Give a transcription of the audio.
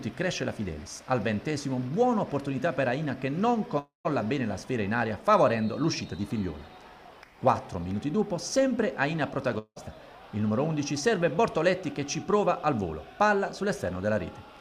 cresce la Fidelis. Al ventesimo buona opportunità per Aina che non controlla bene la sfera in aria favorendo l'uscita di Figliola. Quattro minuti dopo sempre Aina protagonista. Il numero 11 serve Bortoletti che ci prova al volo, palla sull'esterno della rete.